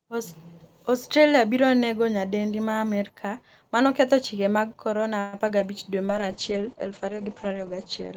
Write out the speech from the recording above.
Australia biro nego nyadendi ma Amerka manoketho chike mag Corona' 15 dwe mar achiel 2021